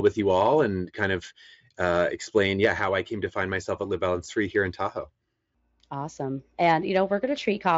with you all and kind of uh, explain yeah how I came to find myself at Live Violence Free here in Tahoe. Awesome. And, you know, we're going to treat